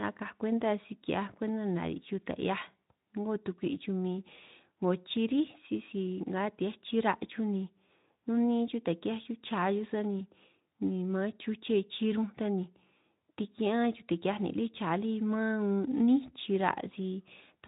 akaj kwenta si ki'hiaj kwenta nari' chuj ta 'hiaj a'ngo tukwi' chuj min, 'ngo chirí sisi nga ti hiaj chira' chuj ni nun ni'in chuj taj ki'hiaj chuj cha chuj sani, ni man chuche chirunj ta ni tikiánj chuj taj ki'hiaj nin' lí cha lí man un 'nín chira' si ta